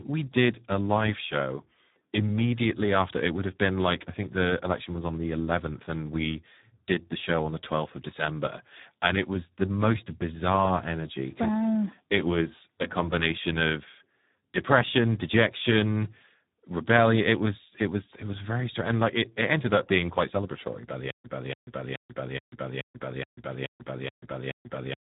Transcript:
we did a live show immediately after. It would have been like, I think the election was on the 11th, and we did the show on the 12th of December. And it was the most bizarre energy because wow. it was a combination of depression, dejection, rebellion. It was it was it was very strong, and like it, it ended up being quite celebratory by the after